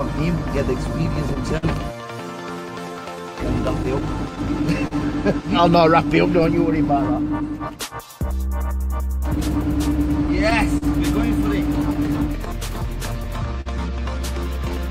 have him get the experience himself. And wrap it up. I'll not wrap it up, don't you worry about that. Yes, we're going for it.